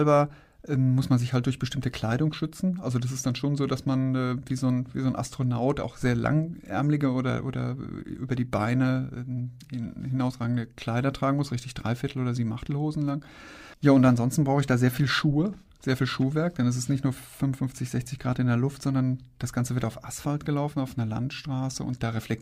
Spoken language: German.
selber ähm, muss man sich halt durch bestimmte Kleidung schützen. Also das ist dann schon so, dass man äh, wie, so ein, wie so ein Astronaut auch sehr langärmlige oder, oder über die Beine äh, hinausragende Kleider tragen muss, richtig Dreiviertel oder Siebachtelhosen lang. Ja, und ansonsten brauche ich da sehr viel Schuhe, sehr viel Schuhwerk, denn es ist nicht nur 55, 60 Grad in der Luft, sondern das Ganze wird auf Asphalt gelaufen, auf einer Landstraße und da reflektiert